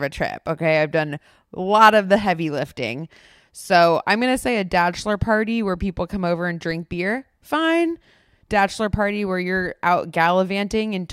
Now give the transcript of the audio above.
a trip. Okay. I've done a lot of the heavy lifting. So I'm going to say a bachelor party where people come over and drink beer. Fine. Bachelor party where you're out gallivanting in